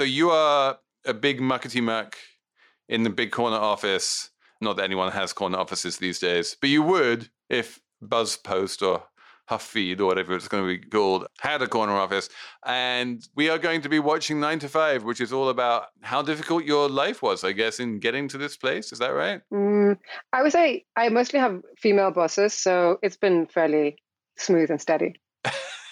you are a big muckety muck in the big corner office. Not that anyone has corner offices these days, but you would if Buzz Post or Huffeed or whatever it's going to be called had a corner office. And we are going to be watching Nine to Five, which is all about how difficult your life was, I guess, in getting to this place. Is that right? Mm, I would say I mostly have female bosses, so it's been fairly smooth and steady.